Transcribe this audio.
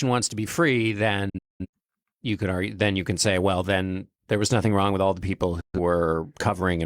wants to be free, then you could argue, then you can say, well, then there was nothing wrong with all the people who were covering and